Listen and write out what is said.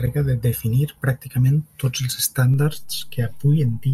de definir pràcticament tots els estàndards que avui en dia